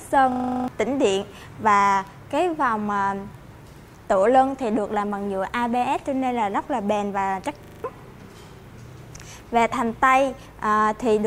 sơn tĩnh điện và cái vòng tủ lưng thì được làm bằng nhựa ABS cho nên là rất là bền và chắc Về thành tay à, thì